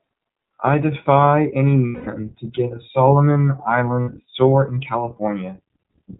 I defy any man to get a Solomon Island sore in California.